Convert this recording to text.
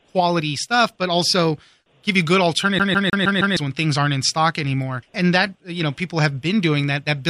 quality stuff, but also give you good alternatives when things aren't in stock anymore. And that, you know, people have been doing that. That